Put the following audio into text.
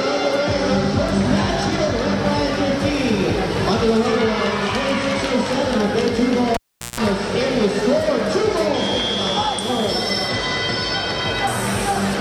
Under the 7 two more Thomas. scored two